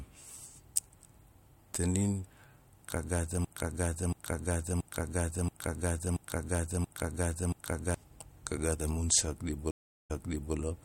Tanin ka gaat a Ka gaat a mun